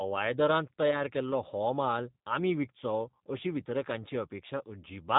सवाय दरांत तयार केल्लो हो माल आमी विकचो अशी वितरकांची अपेक्षा अजिबात